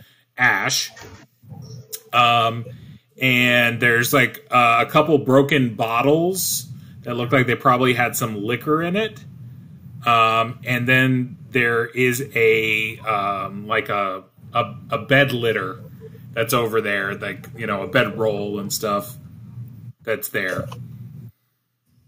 ash. Um, and there's like uh, a couple broken bottles that look like they probably had some liquor in it. Um, and then there is a um, like a, a, a bed litter that's over there, like you know a bed roll and stuff that's there.